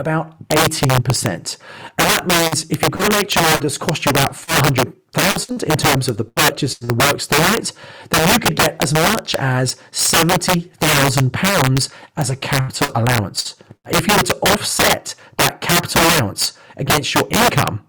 about 18%. And that means if you've got an HMO that's cost you about 400 thousand in terms of the purchase and the works done on it, then you could get as much as seventy thousand pounds as a capital allowance. Now, if you were to offset that capital allowance against your income